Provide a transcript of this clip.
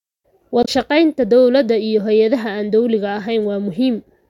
Wadashaqeynta dowladda iyo hay'adaha aan dawliga ahayn waa muhiim.